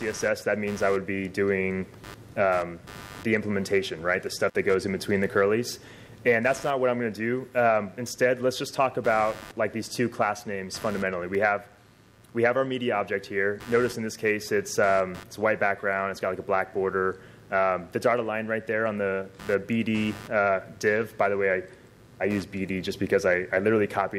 CSS, that means I would be doing um, the implementation, right? The stuff that goes in between the curlies. And that's not what I'm gonna do. Um, instead, let's just talk about like these two class names fundamentally. We have we have our media object here. Notice in this case, it's, um, it's a white background, it's got like a black border, um, the dotted line right there on the, the BD uh, div, by the way, I, I use BD just because I, I literally copied